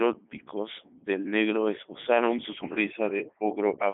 hidrópicos del negro esbozaron una sonrisa de ogro